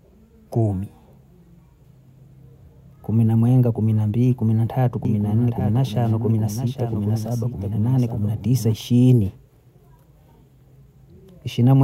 kumi, kumi na mwenga kumi na mbili kumi na tatu kumi nanne kumi na shano kumi na sita kumi na saba kumi na nane kumi na tisa ishiini, ishina